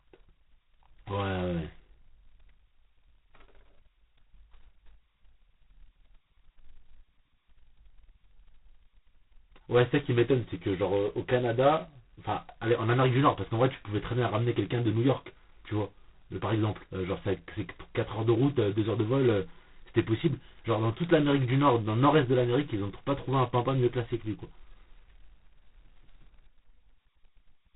Ouais ouais. ouais. Ouais, ça qui m'étonne, c'est que genre euh, au Canada, enfin allez, en Amérique du Nord, parce qu'en vrai tu pouvais très bien ramener quelqu'un de New York, tu vois, euh, par exemple, Euh, genre c'est 4 heures de route, euh, 2 heures de vol, euh, c'était possible. Genre dans toute l'Amérique du Nord, dans le nord-est de l'Amérique, ils ont tr- pas trouvé un pimpin mieux classé que lui, quoi.